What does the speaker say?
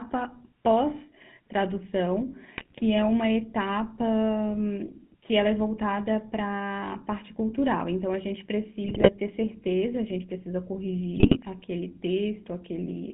pós-tradução, que é uma etapa hum, que ela é voltada para a parte cultural. Então, a gente precisa ter certeza, a gente precisa corrigir aquele texto, aquele,